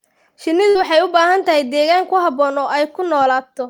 Shinnidu waxay u baahan tahay deegaan ku habboon oo ay ku noolaato.